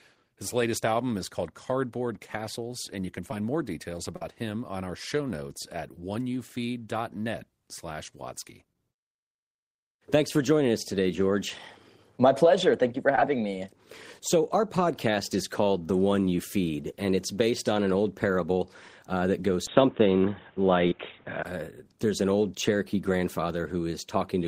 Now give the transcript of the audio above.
His latest album is called Cardboard Castles, and you can find more details about him on our show notes at oneyoufeed.net slash Watsky. Thanks for joining us today, George. My pleasure. Thank you for having me. So, our podcast is called The One You Feed, and it's based on an old parable uh, that goes something like uh, there's an old Cherokee grandfather who is talking to